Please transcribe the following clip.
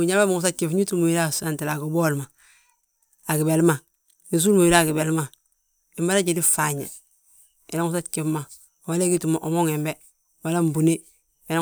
njali ma binwosa gjif ndu utúm wéde a gibol ma, a gibel ma, usúli wéde a gbel ma. Umada jédi fŧafñe, unan wosa gjif ma, umada ndu ugiti mo omon wembe, walla mbúne, inan